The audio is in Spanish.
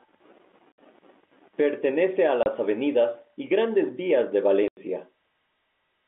Pertenece a las avenidas y grandes vías de Valencia.